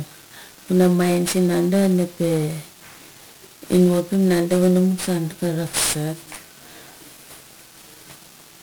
kuna mind sinandi kana peh involvim nandi pana mun saan ka raksart.